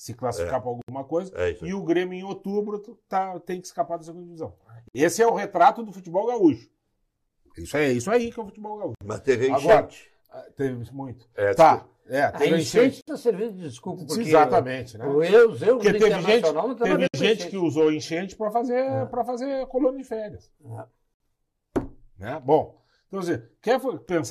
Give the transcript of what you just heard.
se classificar é. para alguma coisa. É e o Grêmio, em outubro, tá, tem que escapar da segunda divisão. Esse é o retrato do futebol gaúcho. Isso é isso aí que é o futebol gaúcho. Mas teve enchente. Agora, ah, teve muito. É, tá. É, ah, teve a enchente está servindo de desculpa. Porque Exatamente, né? O eu, os porque teve gente, não teve gente que usou enchente para fazer, é. fazer colônia de férias. É. Né? Bom, então, assim, quer pensar